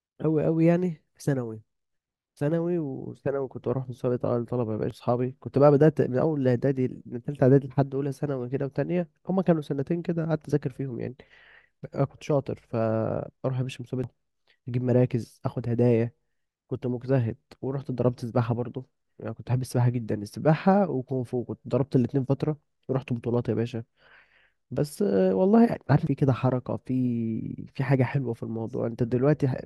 أوي أوي يعني في ثانوي ثانوي وثانوي كنت بروح مسابقة أوائل الطلبة يا باشا وأصحابي كنت بقى بدأت من أول إعدادي من تالتة إعدادي لحد أولى ثانوي كده وتانية هما كانوا سنتين كده قعدت أذاكر فيهم يعني أنا كنت شاطر فأروح يا باشا مسابقة أجيب مراكز أخد هدايا كنت مجتهد ورحت ضربت سباحة برضو يعني كنت بحب السباحة جدا السباحة وكونغ فو كنت ضربت الاتنين فترة ورحت بطولات يا باشا بس آه، والله يعني عارف في كده حركة في في حاجة حلوة في الموضوع انت دلوقتي ح-